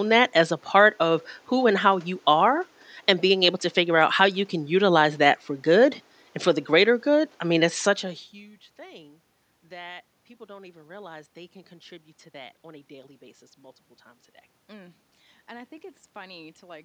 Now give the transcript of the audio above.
that as a part of who and how you are and being able to figure out how you can utilize that for good and for the greater good, I mean, it's such a huge thing that people don't even realize they can contribute to that on a daily basis multiple times a day. Mm. And I think it's funny to like